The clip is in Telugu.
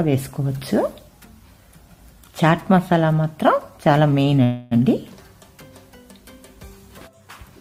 వేసుకోవచ్చు చాట్ మసాలా మాత్రం చాలా మెయిన్ అండి